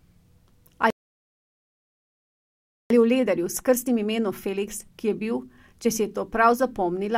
Ali o Lederju, s krstnim imenom Feliks, ki je bil, če si je to prav zapomnila,